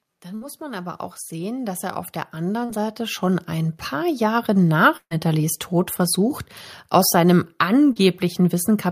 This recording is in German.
Dann muss man aber auch sehen, dass er auf der anderen Seite schon ein paar Jahre nach Nathalies Tod versucht, aus seinem angeblichen Wissen